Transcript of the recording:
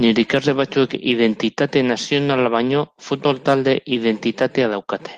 Nire ikasle batzuek identitate nazionala baino futbol-talde identitatea daukate.